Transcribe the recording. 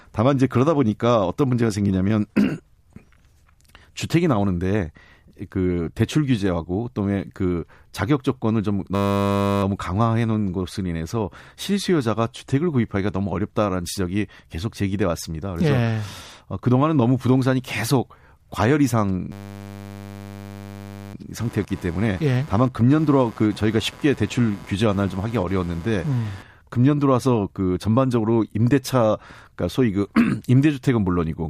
다만 이제 그러다 보니까 어떤 문제가 생기냐면 주택이 나오는데 그 대출 규제하고 또 그 자격 조건을 좀 너무 강화해 놓은 것으로 인해서 실수요자가 주택을 구입하기가 너무 어렵다라는 지적이 계속 제기돼 왔습니다. 그래서 예. 어, 그동안은 너무 부동산이 계속 과열 이상 상태였기 때문에 예. 다만 금년 들어 그 저희가 쉽게 대출 규제 완화를 좀 하기 어려웠는데 음. 금년 들어와서 그 전반적으로 임대차 그러니까 소위 그 임대주택은 물론이고